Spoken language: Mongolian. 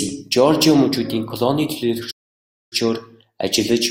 Жеоржия мужуудын колонийн төлөөлөгчөөр ажиллаж